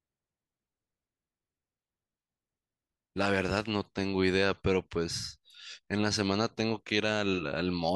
La verdad no tengo idea, pero pues en la semana tengo que ir al, al mall